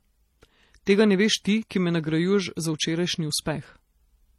Tega ne veš ti, ki me nagrajuješ za včerajšnji uspeh.